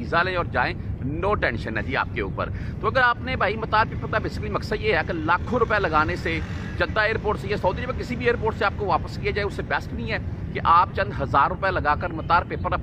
visa लें और जाए नो टेंशन है जी आपके ऊपर तो अगर आपने भाई मतार पेपर का बेसिकली मकसद ये है कि लाखों रुपये लगाने से जद्दा एयरपोर्ट से या सऊदी अरब किसी भी एयरपोर्ट से आपको वापस किया जाए उससे बेस्ट नहीं है कि आप चंद हज़ार रुपये लगाकर मतार पेपर